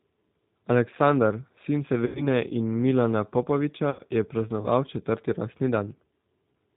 Aleksandar, sin Severine in Milana Popovića je praznoval četrti rojstni dan.